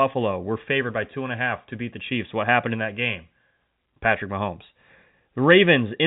Buffalo were favored by two and a half to beat the Chiefs. What happened in that game? Patrick Mahomes. The Ravens in